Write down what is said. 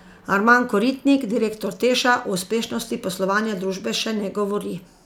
Arman Koritnik, direktor Teša, o uspešnosti poslovanja družbe še ne govori.